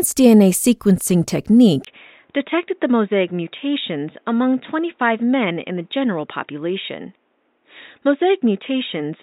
DNA sequencing technique detected the mosaic mutations among 25 men in the general population. Mosaic mutations